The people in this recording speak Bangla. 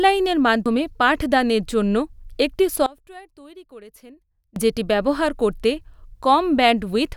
অনলাইনের মাধ্যমে পাঠদানের জন্য একটি সফ্টওয়্যার তৈরি করেছেন যেটি ব্যবহার করতে কম ব্যান্ডউইথ